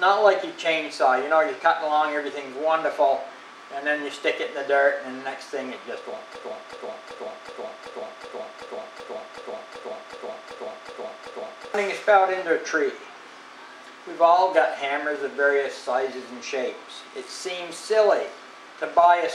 not like you chainsaw, you know, you're cutting along, everything's wonderful, and then you stick it in the dirt, and the next thing it just won't Pounding a spout into a tree. We've all got hammers of various sizes and shapes. It seems silly to buy a